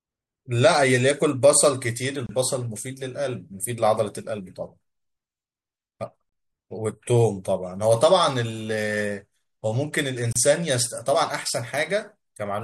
لا يلي ياكل بصل كتير البصل مفيد للقلب مفيد لعضله القلب طبعا والتوم طبعا هو طبعا ال هو ممكن الانسان يست... طبعا احسن حاجه كمعلومه